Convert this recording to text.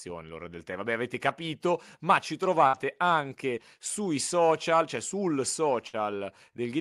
l'ora del del tè. Vabbè, avete capito, ma ci trovate anche sui social, cioè sul social del